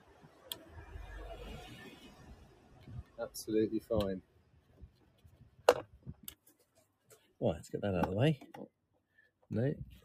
Absolutely fine. Right, let's get that out of the way. No,